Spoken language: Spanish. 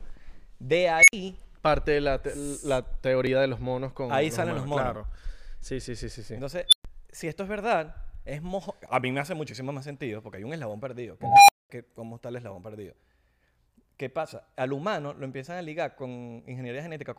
de ahí. Parte de la, la teoría de los monos con. Ahí salen los monos. Claro. Sí, sí, sí, sí, sí. Entonces, si esto es verdad, es mojo. A mí me hace muchísimo más sentido porque hay un eslabón perdido, que que, cómo está el eslabón perdido. ¿Qué pasa? Al humano lo empiezan a ligar con ingeniería genética,